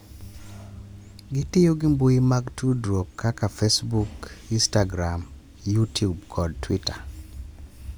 Gitiyo gi mbui mag tudruok kaka Facebook, instagram, yutube, kod twita